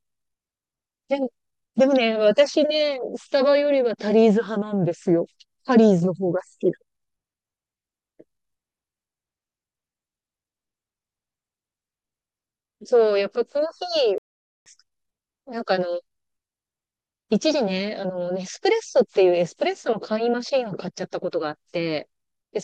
でも、でもね、私ね、スタバよりはタリーズ派なんですよ。タリーズの方が好きだ。そう、やっぱコーヒーす。なんかあの、一時ね、あの、ネスプレッソっていうエスプレッソの簡易マシンを買っちゃったことがあって、で、